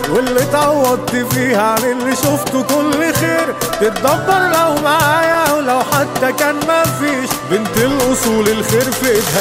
واللي تعوضت فيها عن اللي شفته كل خير تتدبر لو معايا ولو حتى كان مفيش بنت الاصول الخير في ايدها